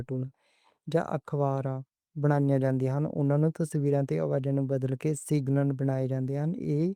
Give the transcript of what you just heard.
کارٹون تے خبریں بناؤندا جاندا ہے۔ انہاں تصویراں تے آوازاں نوں بدل کے سگنل بنا کے